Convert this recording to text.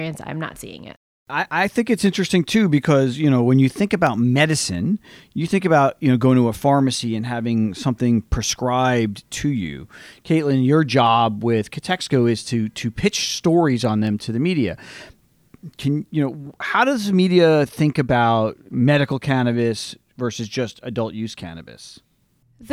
i'm not seeing it I, I think it's interesting too because you know when you think about medicine you think about you know going to a pharmacy and having something prescribed to you caitlin your job with katexco is to to pitch stories on them to the media can you know how does the media think about medical cannabis versus just adult use cannabis